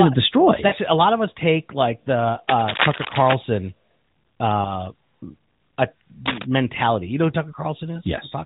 lot, that destroys. That's a lot of us take like the uh, Tucker Carlson. Uh, mentality. You know who Tucker Carlson is? Yes. Fox,